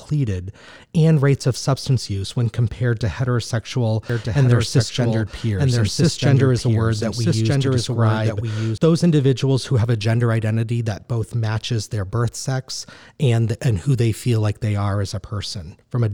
completed, and rates of substance use when compared to heterosexual and their cisgendered peers. And cisgender is a word that we use to describe those individuals who have a gender identity that both matches their birth sex and and who they feel like they are as a person from a